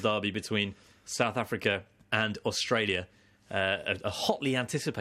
derby between South Africa and Australia. Uh, a, a, hotly anticipated